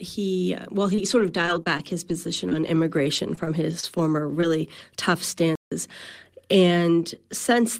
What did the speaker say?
he, uh, well, he sort of dialed back his position on immigration from his former really tough stances. And since